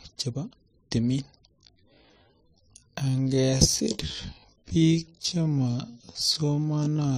chebo timin angesir biik chemosomanotin